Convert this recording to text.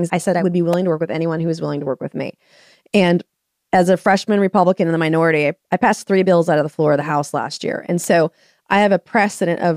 I said I would be willing to work with anyone who was willing to work with me. And as a freshman Republican in the minority, I, passed three bills out of the floor of the House last year. And so I have a precedent of